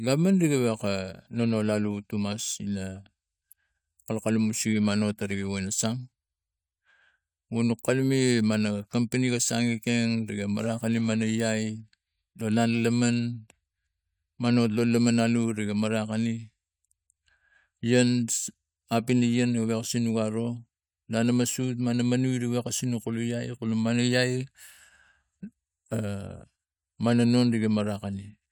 gapman ri gewak a nono lagu tumas ina kalkalum isege manot tere ina sang wanok kalume mana kompani i sang ekeng riga marak ga iai lo ian laman manot lo laman aro riga marakani ian apini ian gewek ga sinuk aro lana masot mana manoi riva ga sinuk mano iai kolo mana iai mana non mina makarani